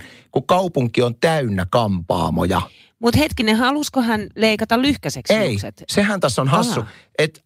kun kaupunki on täynnä kampaamoja. Mutta hetkinen, halusko hän leikata lyhkäiseksi Ei, hiukset? sehän tässä on hassu. Että